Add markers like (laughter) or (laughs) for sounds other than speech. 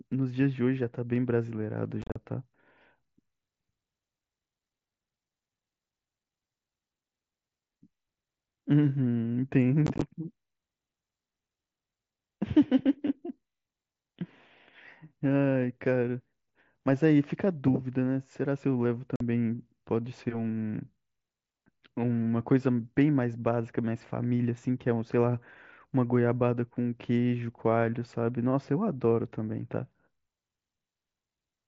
nos dias de hoje já tá bem brasileirado, já tá. Uhum, (laughs) entendo. Ai, cara. Mas aí fica a dúvida, né? Será se eu levo também pode ser um, uma coisa bem mais básica, mais família, assim, que é um, sei lá, uma goiabada com queijo, coalho, sabe? Nossa, eu adoro também, tá?